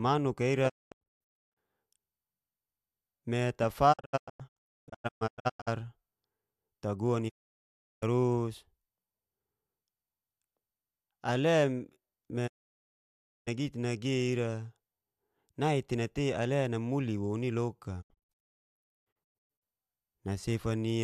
Manuk'a ira me tafara garan marar taguan'i tarus ale me nagi te nagi ira nai'te-nati ale namuli'i woun iloka, nasef